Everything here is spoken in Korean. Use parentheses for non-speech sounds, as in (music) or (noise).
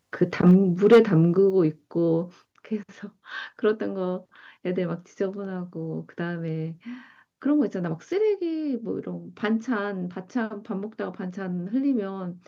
그 담, 물에 담그고 있고 그래서 (laughs) 그랬던 거 애들 막 지저분하고 그다음에 그런 거 있잖아. 막 쓰레기 뭐 이런 반찬, 반찬 밥 먹다가 반찬 흘리면